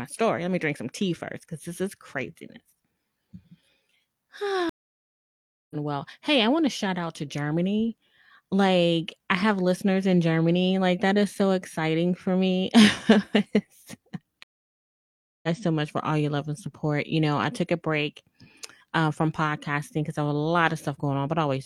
my story. Let me drink some tea first because this is craziness. I doing well. Hey, I want to shout out to Germany. Like, I have listeners in Germany. Like, that is so exciting for me. guys so much for all your love and support. You know, I took a break uh, from podcasting because I have a lot of stuff going on, but I always